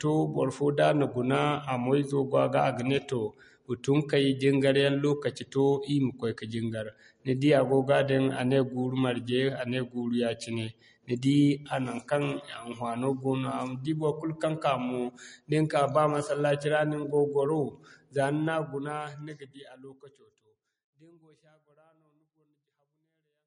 to barfo da a na guna, a mo izo go a ga, a ga ne to wa tun kay jingar yaŋ lokaci to ir ma koy ka jingar. Ni di agoga din a ne guuru marje, a ne guuru ya-cine ni di a naŋkaŋ i hinfaano go nooya ma di baikulu kaŋ ka mo, da ni ka ba ba masallaci ra no ni go gwaro, za ni na guna ni ga di a lokaco to. Da ni go shago ra no, ni go ni habu neera yaŋ